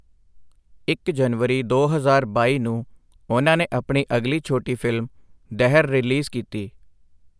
ਇੱਕ ਜਨਵਰੀ ਦੋ ਹਜ਼ਾਰ ਬਾਈ ਨੂੰ ਉਨ੍ਹਾਂ ਨੇ ਆਪਣੀ ਅਗਲੀ ਛੋਟੀ ਫਿਲਮ 'ਦਹਰ' ਰਿਲੀਜ਼ ਕੀਤੀ।